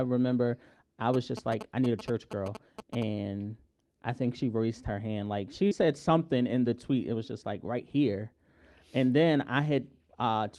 remember, I was just like, I need a church girl, and I think she raised her hand. Like she said something in the tweet. It was just like right here, and then I had uh,